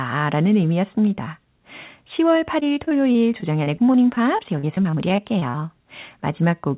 라는 의미였습니다. 10월 8일 토요일 조정현의 굿모닝 팝스 여기서 마무리할게요. 마지막